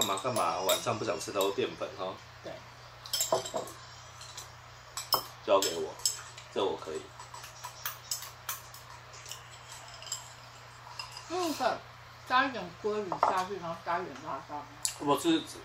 嘛干嘛？晚上不想吃太多淀粉哦。对。交给我，这我可以。嗯，加一点鲑鱼下去，然后加点辣椒。我是